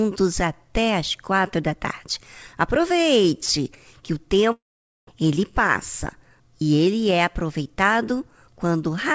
juntos até as quatro da tarde. Aproveite que o tempo ele passa e ele é aproveitado quando